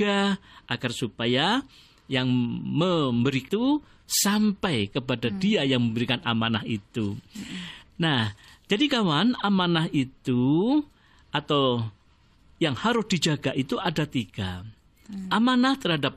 agar supaya yang memberikan itu sampai kepada hmm. dia yang memberikan amanah itu. Hmm. Nah, jadi kawan, amanah itu atau yang harus dijaga itu ada tiga. Hmm. Amanah terhadap